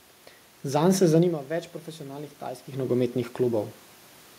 Zanj se zanima več profesionalnih tajskih nogometnih klubov.